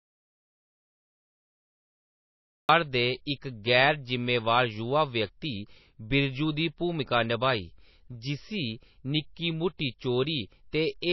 इक परोआर दे इक गैर-जिम्मेवार युवा व्यक्ति बिरजू दी भूमिका नभाई, जिस्सी निक्की-मुट्टी चोरी ते